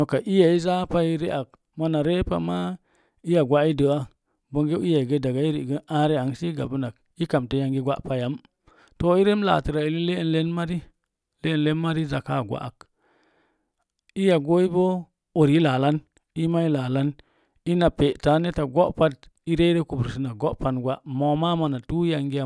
noka iya izaa pai ri ak mona reepa ma iya gwa'ai dəa bonge iiagə diga i rigən aari ak səi gabenak i kamtə yangi gwa'pa yam to irin laatər ri eli le'en len mari le'en len mari zaka gwa'ag iya gonjibo uri i lalah wi ina pe'tanetta go'pat eree kworusəna go'pan gwa’ mooma mona tuu yangi